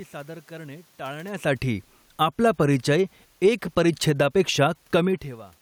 सादर करणे टाळण्यासाठी आपला परिचय एक परिच्छेदापेक्षा कमी ठेवा.